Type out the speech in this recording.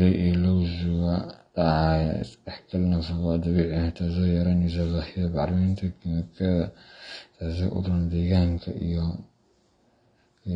galley iyo laws, waxaa dhacaya is dhexgal nafqo oo dabiici ah, taasoo yaraynaysa baahida bacriminta kiimikada, taasoo u roon deegaanka iyo